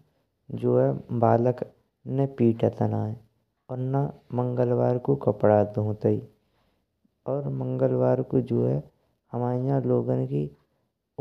जो है बलाने ने पीतत नये और ना मंगलवार कू कपड़ा धोन्तैयै और मंगलवार कू जो है। हमाये नजा लोगों की